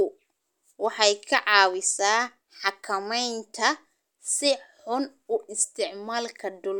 waxay ka caawisaa xakamaynta si xun u isticmaalka